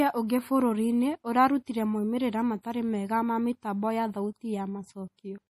ũngĩ bũrũri-inĩ ũrarutire moimĩrĩra matari mega ma mĩtambo ya thauti ya macokio.